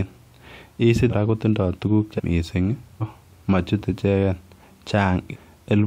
eCitizen kora kotindoo tuguk missing ih machuton icheken chang